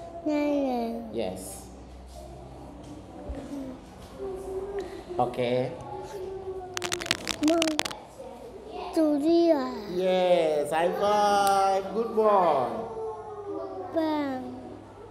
Nylon. Yes. Okay. Mom. Julia. Yes, high five. Good boy. Bang.